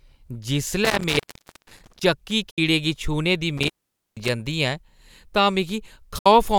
जिसलै चक्की कीड़े गी छूह्‌ने दी जंदी ऐ तां मिगी खौफ